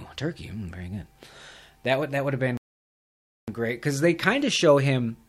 turkey. Mm, very good. That would that would have been great because they kind of show him